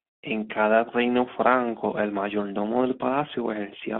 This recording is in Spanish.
En cada reino franco, el mayordomo de palacio ejercía